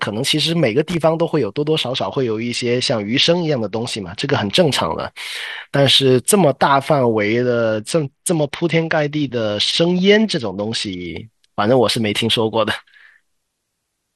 可能其实每个地方都会有多多少少会有一些像鱼生一样的东西嘛，这个很正常的。但是这么大范围的，这这么铺天盖地的生腌这种东西，反正我是没听说过的。